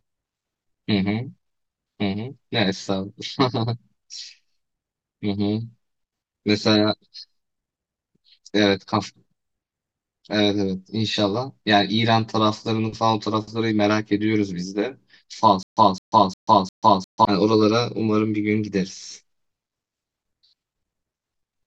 uhum, uhum. Evet, sağ ol. Uhum. Mesela evet, kaf evet evet inşallah. Yani İran taraflarını falan o tarafları merak ediyoruz biz de. Fas Yani oralara umarım bir gün gideriz.